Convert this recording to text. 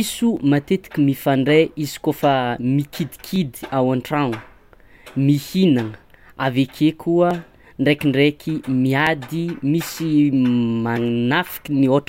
piso matetiky mifandray izy koafa mikidikidy ao an-tragno, mihinagna, aveke koa ndraikindraiky miady misy manafiky ny-ohatra